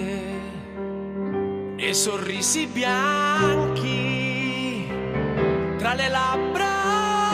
e sorrisi bianchi tra le labbra